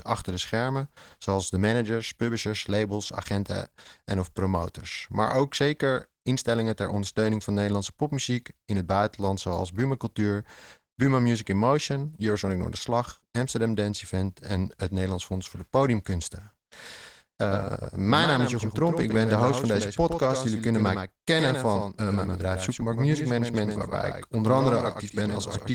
achter de schermen, zoals de managers, publishers, labels, agenten en of promoters. Maar ook zeker instellingen ter ondersteuning van Nederlandse popmuziek in het buitenland, zoals Buma Cultuur, Buma Music in Motion, de slag, Amsterdam Dance Event en het Nederlands Fonds voor de Podiumkunsten. Eh, mijn naam is Jochem Tromp. Ik ben de host van deze podcast. Jullie kunnen mij kennen van eh, mijn bedrijf Supermarkt Music Management, waarbij ik onder andere actief ben als artiestmanager